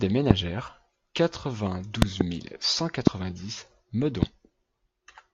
des Ménagères, quatre-vingt-douze mille cent quatre-vingt-dix Meudon